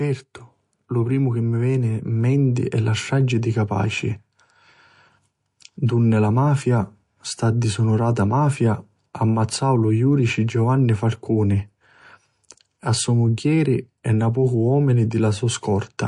Certu! Lu primu chi mi veni 'n menti è la Stragi di Capaci, dunni la mafia, sta sdisonurata mafia, ammazzau lu judici Giuvanni Falcuni, a so mugghieri e napocu di l'omini di la scorta.